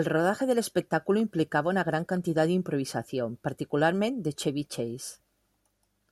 El rodaje del espectáculo implicaba una gran cantidad de improvisación, particularmente de Chevy Chase.